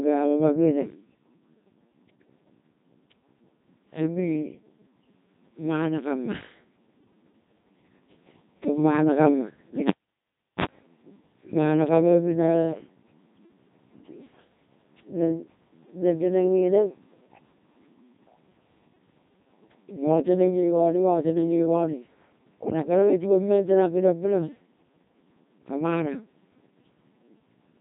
mangeama mangeteng emi mana kama, tong mana kama keliong mana kamapinae nen teneng nge neng. Nae teneng nge ngane, nga teneng nge ngane, nga teneng nge ngane. Ko nang ngere ngetuvong meng tenang keniong peleng kamana,